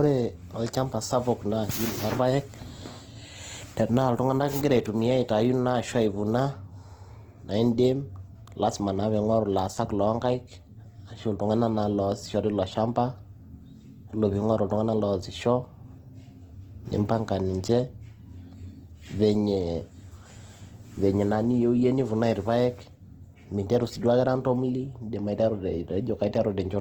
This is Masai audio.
Ore olchamba sapuk naa ololpaek, naa tenaa iltung'anak ingira aotumia aitayu ashu aivuna naa indim lasima naa pee ingoru laasak loo inkaik iltunag'anak naa loo osisho nimpanga ninche , venye niyieu iyie neivunae ilpaek, minteru sii duake randomly indim aiteru tenchoto